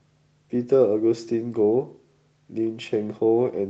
Peter Augustine Goh Lim Cheng Hoe and